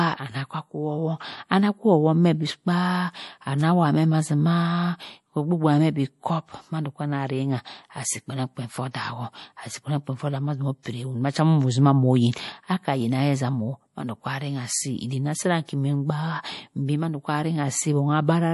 ana kha kwo anah kho owong mhe bi kpa anah wha meh amazima kho gbo bani meh bi khop manda khanarangha asi kpenomkpeii for daho asi iddih for daho mazima ogbe amo zini ooyin akah yina hey ezam o manda kwu ransha si iddik mha mbhaha obi mando arengha bong abah